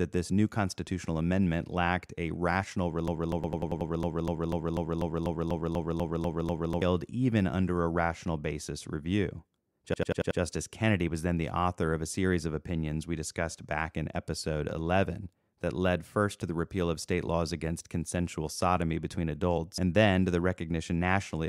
that this new constitutional amendment lacked a rational failed even under a rational basis review. Justice Kennedy was then the author of a series of opinions we discussed back in episode 11, that led first to the repeal of state laws against consensual sodomy between adults and then to the recognition nationally